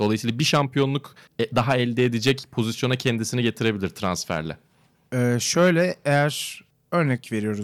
Dolayısıyla bir şampiyonluk e, daha elde edecek pozisyona kendisini getirebilir transferle. Ee, şöyle eğer örnek veriyoruz